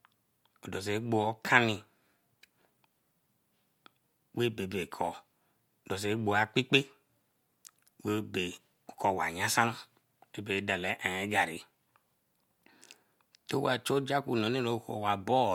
Doso agbor okanni, weeh bae ke kor doso agbor okenpay weeh bae ko owayasanra tobe dele ahn garri. Towa chu ojakpo nonee wa boor